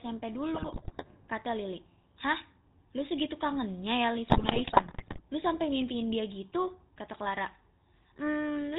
SMP dulu, kata Lili. Hah? Lu segitu kangennya ya Li sama Raivan? Lu sampai mimpiin dia gitu? kata Clara. Hmm,